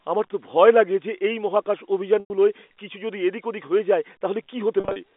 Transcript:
আমার তো ভয় লাগে যে এই মহাকাশ অভিযানগুলোয় কিছু যদি এদিক ওদিক হয়ে যায়ে তাহলে কী হতে পারে!